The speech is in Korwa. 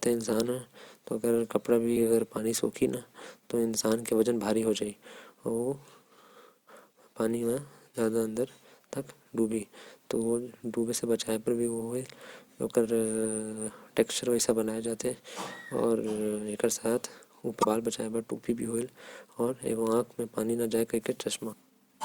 पढ़े पर भी भारी नही होथे।